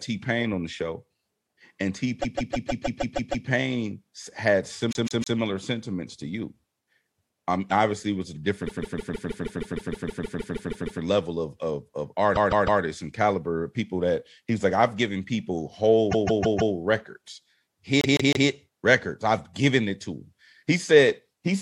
t-pain on the show and t-pain had similar sentiments to you um, obviously it was a different level of, of of artists and caliber people that he was like i've given people whole records hit records i've given it to him he said he